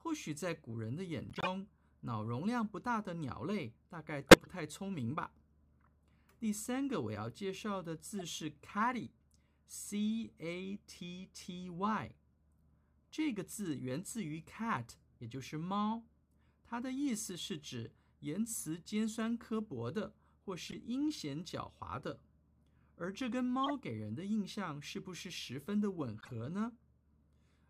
或许在古人的眼中，脑容量不大的鸟类大概都不太聪明吧。第三个我要介绍的字是 “catty”，c a t t y，这个字源自于 “cat”，也就是猫。它的意思是指言辞尖酸刻薄的，或是阴险狡猾的。而这跟猫给人的印象是不是十分的吻合呢？